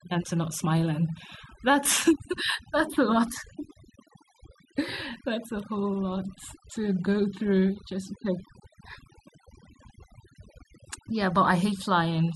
attendants are not smiling. That's that's a lot. That's a whole lot to go through just because. Yeah, but I hate flying,